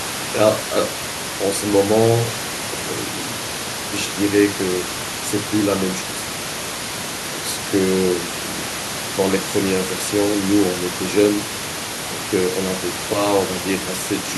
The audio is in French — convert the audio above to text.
Et à- à- en ce moment, euh, je dirais que c'est plus la même chose. Parce que dans les premières versions, nous, on était jeunes, donc euh, on n'avait pas, on va dire, assez de